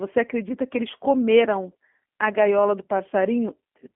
Você acredita que eles comeram a gaiola do passarinho